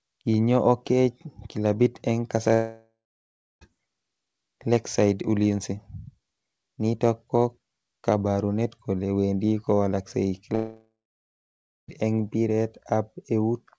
kinyo Oketch clabit eng kasarta Lakeside Ulinzi . nitok ko kabarunet kole wendi kowalaksei clabit eng mpiret ab eut.